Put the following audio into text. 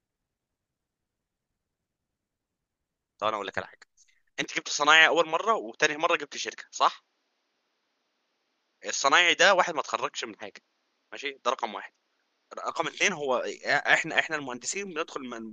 طب انا اقول لك على حاجه انت جبت صنايعي اول مره وتاني مره جبت شركه صح الصنايعي ده واحد ما اتخرجش من حاجه ماشي ده رقم واحد رقم اتنين هو احنا احنا المهندسين بندخل من-